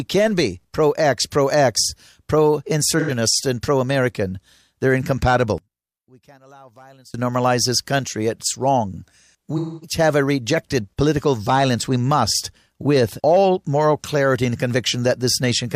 can be pro X, pro X, pro insurgentist, and pro American. They're incompatible. We can't allow violence to normalize this country. It's wrong. We have a rejected political violence we must with all moral clarity and conviction that this nation can